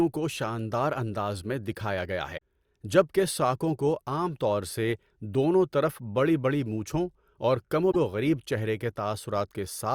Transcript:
کو شاندار اندازمیں دکھایا گیا ہے جب کہ ساکوں کو عام طور سے دونوں طرف بڑی بڑی مونچھوں اور کم و و غریب چہرے کے تاثرات کے